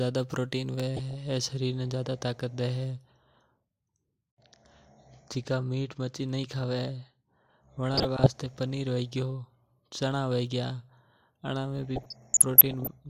ज्यादा प्रोटीन